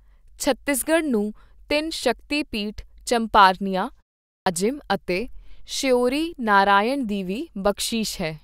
ਛੱਤੀਸਗੜ੍ਹ ਨੂੰ ਤਿੰਨ ਸ਼ਕਤੀਪੀਠ ਚੰਪਾਰਨਿਆ, ਰਾਜਿਮ ਅਤੇ ਸ਼ਯੋਰੀ-ਨਾਰਾਇਣ ਦੀ ਵੀ ਬਖਸ਼ੀਸ਼ ਹੈ।